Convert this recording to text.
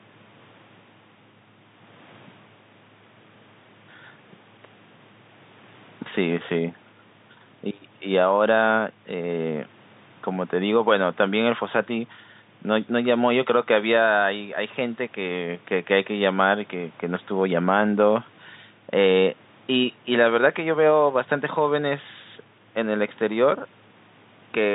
sí, sí. Y, y ahora, eh, como te digo, bueno, también el Fossati no, no llamó, yo creo que había, hay, hay gente que, que, que hay que llamar, que, que no estuvo llamando. Eh, y, y la verdad que yo veo bastante jóvenes en el exterior que